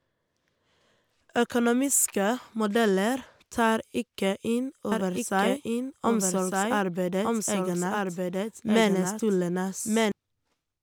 - Økonomiske modeller tar ikke inn over seg omsorgsarbeidets egenart, mener Sturle Næss.